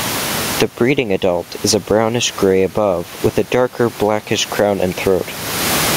The breeding adult is brownish grey above with a darker blackish crown and throat.